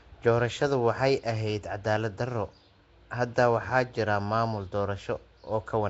Doorashadu waxay ahayd cadaalad darro. Hadda waxaa jira maamul doorasho oo ka